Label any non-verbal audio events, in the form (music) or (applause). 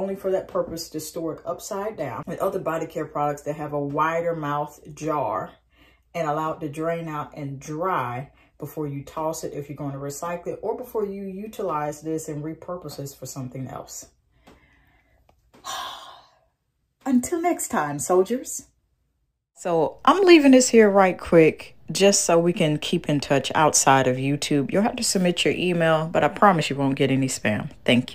only for that purpose to store it upside down with other body care products that have a wider mouth jar and allow it to drain out and dry before you toss it if you're going to recycle it or before you utilize this and repurpose this for something else. (sighs) Until next time, soldiers. So I'm leaving this here right quick just so we can keep in touch outside of YouTube. You'll have to submit your email, but I promise you won't get any spam. Thank